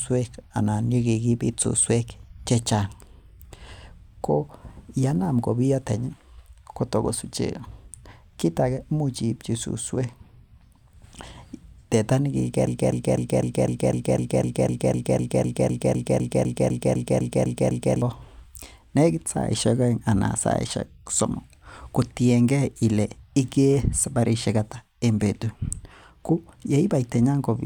susuek anan ko yekikibit susuek susuek chechang'. Ko yanam kobiyo tenyi kotokosu chego. Kit age imuch iiebchi susuek teta nekikiker nebo negit saishek aeng' anan saishek somok kotiengee kole ikee sabarisiek ata en betut. Ko yeibai tenyan kobiyo